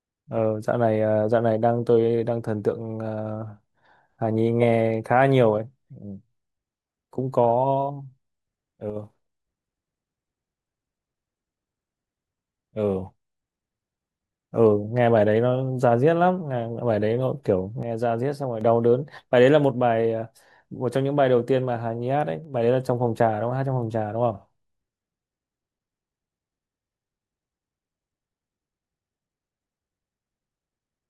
ờ, dạo này ờ, dạo này đang tôi đang thần tượng ờ, Hà Nhi nghe khá nhiều ấy ừ. cũng có ừ ừ ừ nghe bài đấy nó da diết lắm nghe bài đấy nó kiểu nghe da diết xong rồi đau đớn bài đấy là một bài à, một trong những bài đầu tiên mà Hà Nhi hát đấy bài đấy là trong phòng trà đúng không hát trong phòng trà đúng không